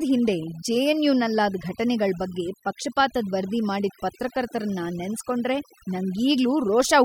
ಹಿಂದೆ ಜೆ.ಎನ್.ಯು.ನಲ್ಲಾದ್ ಘಟನೆಗಳ್ ಬಗ್ಗೆ ಪಕ್ಷಪಾತದ್‌ ವರದಿ ಮಾಡಿದ್ ಪತ್ರಕರ್ತರನ್ನ ನೆನ್ಸ್ಕೊಂಡ್ರೆ ನಂಗೀಗ್ಲೂ ರೋಷ